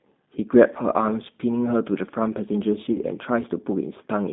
he grabbed her arms pinning her to the front passenger seat and tries to put his tongue